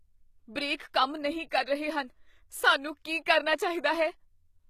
Break ਕੰਮ ਨਹੀਂ ਕਰ ਰਹੇ ਹਨ। ਸਾਨੂੰ ਕੀ ਕਰਨਾ ਚਾਹੀਦਾ ਹੈ?